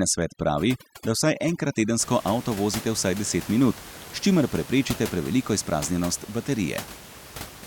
nasvet pravi, da vsaj enkrat tedensko avto vozite vsaj deset minut, s čimer preprečite preveliko izpraznjenost baterije.